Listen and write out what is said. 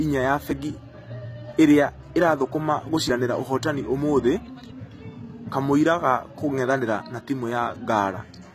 inya ya fengi erĩa ĩrathũkũma gũshidanĩra ũhotani ũmũthĩ kamũira ga kũngethanĩra na timũ ya ngare